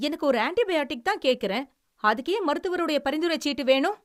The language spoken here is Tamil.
எனக்கு ஒரு ஆன்டிபயாடிக்தான் கேக்குறேன். அதற்கு ஏன் மருத்துவருடைய பரிந்துரைச் சீட்டு வேணும்?